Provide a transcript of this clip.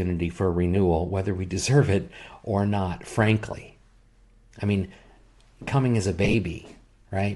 for renewal, whether we deserve it or not, frankly. I mean, coming as a baby, right?